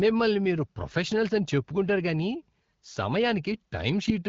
మిమ్మల్ని మీరు ప్రొఫెషనల్స్ అని చెప్పుకుంటారు కానీ సమయానికి టైమ్షీట్